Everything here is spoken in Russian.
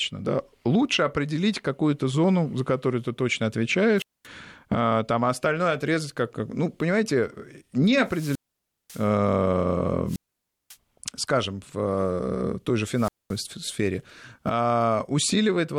Да? Лучше определить какую-то зону, за которую ты точно отвечаешь, там, а остальное отрезать как... Ну, понимаете, неопределенность скажем, в э, той же сфере, а, усиливает